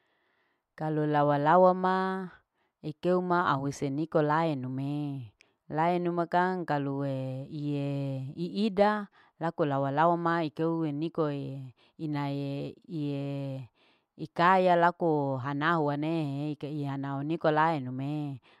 Kalu lawa. lawa ma ma au useniko lae nume. lae nume kang kaluee ihiee iida laku lawa. lawa ma ikeue nikoe inaee iyee ikaya laku hanau wane ike iya wanau niko lain numee